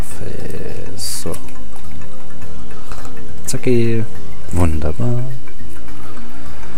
Kaffee. So. Zacki. Wunderbar.